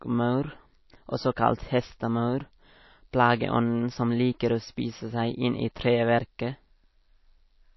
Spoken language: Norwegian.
stokkmaur, også kalt hestemaur, plageånden som liker å spise seg inn i treverket?